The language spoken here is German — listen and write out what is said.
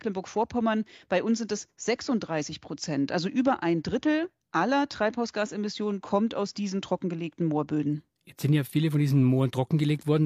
Mecklenburg-Vorpommern. Bei uns sind es 36 Prozent, also über ein Drittel aller Treibhausgasemissionen kommt aus diesen trockengelegten Moorböden. Jetzt sind ja viele von diesen Mooren trockengelegt worden,